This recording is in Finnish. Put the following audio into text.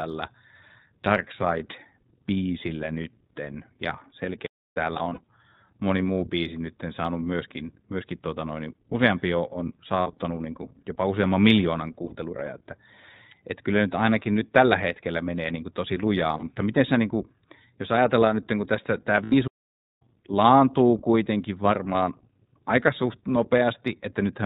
tällä Darkside-biisillä nytten, ja selkeästi täällä on moni muu biisi nytten saanut myöskin, myöskin tuota noin, niin useampi on, on saavuttanut niin kuin jopa useamman miljoonan kuunteluraja, että että kyllä nyt ainakin nyt tällä hetkellä menee niin kuin tosi lujaa, mutta miten sä, niin kuin, jos ajatellaan nyt, niin kun tästä tämä viisuhuuma laantuu kuitenkin varmaan aika suht nopeasti, että nythän